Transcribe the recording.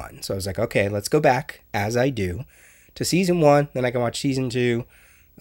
1. So I was like, okay, let's go back as I do to Season 1, then I can watch Season 2,